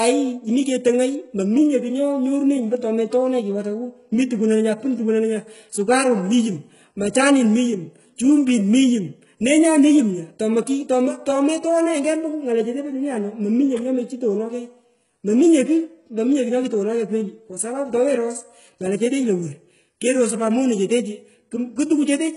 sahi chumi ketongoi mominye kugh nyonyorunenyi tometopenenyi chi katangu mi tukan ona nya pun tukun ononya sukarun mi yum majanin mi yum chumbin mi yumnenya mi yum nya tomoki tomateghananyi kegh mpo ngale chete po dunia nu mominye kugh nyomo kitoghonoy kugh mominye kugh mominye kugh nyomokitoghokey kwa sapu towenyi ros ngalechetechu lowur kesproi pat mone chetechu kumu kutukuchete